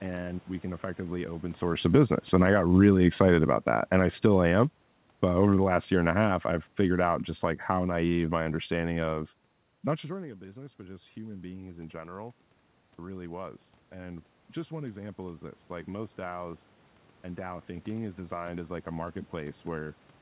And we can effectively open source a business. And I got really excited about that. And I still am but over the last year and a half, I've figured out just like how naive my understanding of not just running a business, but just human beings in general really was. And just one example is this like most DAOs and DAO thinking is designed as like a marketplace where,